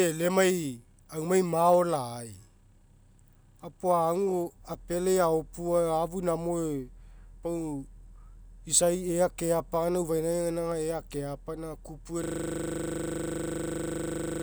e'elemai aumai maolai. Gapuo agu apealai aopua afu namo pau isai ea keapa gaina ufainagal aga ea akeapa gaina kupu aopua